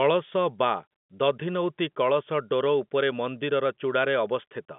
କଳସ ବା ଦଧିନଉତି କଳସ ଡୋର ଉପରେ ମନ୍ଦିରର ଚୂଡ଼ାରେ ଅବସ୍ଥିତ ।